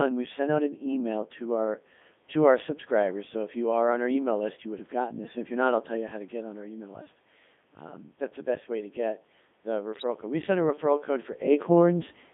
done, we've sent out an email to our to our subscribers. So if you are on our email list, you would have gotten this. And if you're not, I'll tell you how to get on our email list. Um, that's the best way to get the referral code. We sent a referral code for Acorns